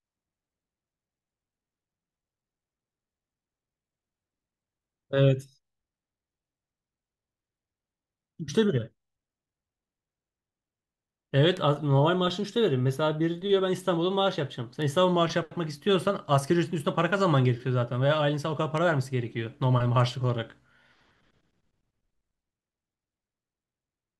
Evet. Üçte biri. Evet az- normal maaşın üçte verir. Mesela biri diyor ben İstanbul'da maaş yapacağım. Sen İstanbul maaş yapmak istiyorsan asgari ücretin üstüne para kazanman gerekiyor zaten. Veya ailen sana o kadar para vermesi gerekiyor normal maaşlık olarak.